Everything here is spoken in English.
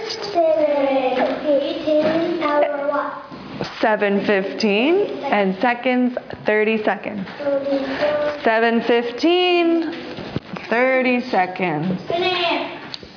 first. 7.15, hour 7.15 and seconds, 30 seconds. 7.15. 30 seconds.